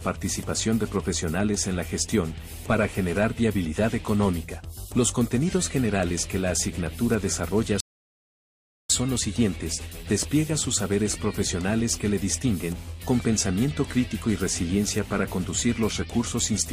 participación de profesionales en la gestión, para generar viabilidad económica, los contenidos generales que la asignatura desarrolla son los siguientes, despliega sus saberes profesionales que le distinguen, con pensamiento crítico y resiliencia para conducir los recursos